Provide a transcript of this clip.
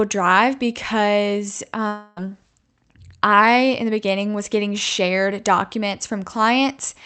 Drive because um, I, in the beginning, was getting shared documents from clients